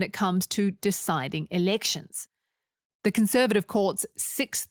it comes to deciding elections. The Conservative Court's 6